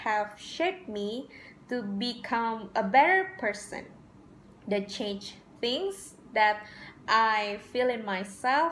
have shaped me to become a better person. The change things that I feel in myself